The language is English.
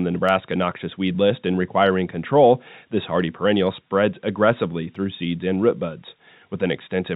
the Nebraska noxious weed list and requiring control, this hardy perennial spreads aggressively through seeds and root buds. With an extensive